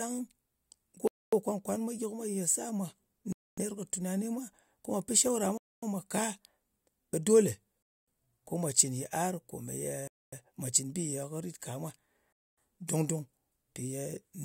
go kwan-kwan mwa gyɨ ko mwa yē sar mwa, ner kɨ tunani mwa, ko mwa pi shawra mwa mwā ka, ɓe dole ko mwa cɨn yɨ̀ar komeye, mwa cɨn bi ye kɨ rit ka mwa dung-dung. Mpì ye